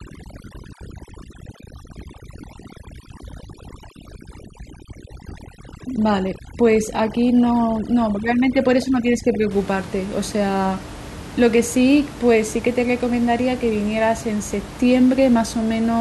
Vale, pues aquí no, no, realmente por eso no tienes que preocuparte. O sea, lo que sí, pues sí que te recomendaría que vinieras en septiembre, más o menos,